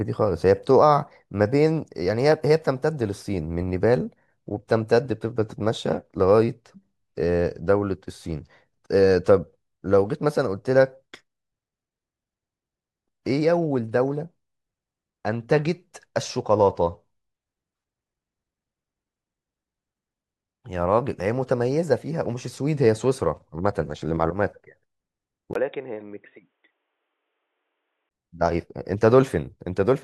دي خالص هي بتقع ما بين يعني هي هي بتمتد للصين من نيبال وبتمتد بتفضل تتمشى لغاية آه، دولة الصين آه، طب لو جيت مثلا قلت لك ايه أول دولة أنتجت الشوكولاتة؟ يا راجل هي متميزة فيها ومش السويد هي سويسرا عامة عشان لمعلوماتك يعني ولكن هي المكسيك ضعيف انت دولفين انت دولفين